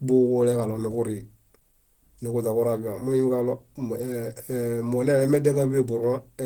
buġunekalo niġuri koźaġorabiḃaa moiniġalo monelemedial káḃeburũo